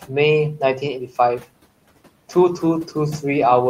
May nineteen eighty five two two two three hours